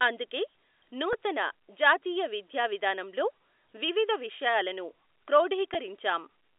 అందుకే నూతన జాతీయ విద్యావిధానంలో వివిధ విషయాలను క్రోఢీకరించాం.